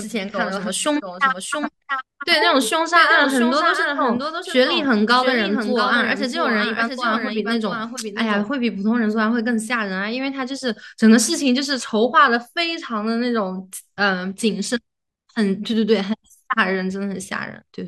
之前看的有很多那种什么凶。对，那种凶杀案很多都是那种学历很高的人作案，而且这种人一般作案会比那种，哎呀，会比普通人作案会更吓人啊，因为他就是整个事情就是筹划的非常的那种，嗯、呃，谨慎，很，对对对，很吓人，真的很吓人，对